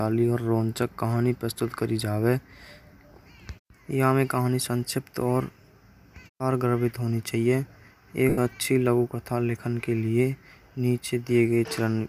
और रचक कहानी प्रस्तुत करी जावे। ये हामें कहानी सुँच तो और और घर में तो होनी चाहिए। यह अच्छी लघु कथा लेखन के लिए नीचे दिए गए चरण